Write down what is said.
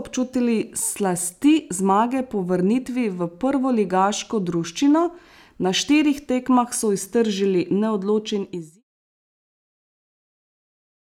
občutili slasti zmage po vrnitvi v prvoligaško druščino, na štirih tekmah so iztržili neodločen izid, trikrat so izgubili.